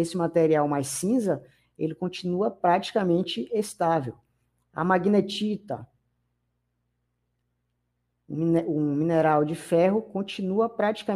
é esse material mais cinza, ele continua praticamente estável. A magnetita, um mineral de ferro, continua praticamente